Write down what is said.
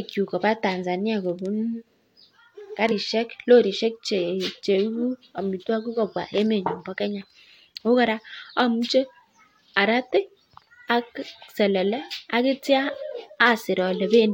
chuk Koba Tanzania kobunkarishek lorishek cheibu amitwagik Koba emenyon ba Kenya ako koraa amuche arat ak selele akitya Asir Kole bendi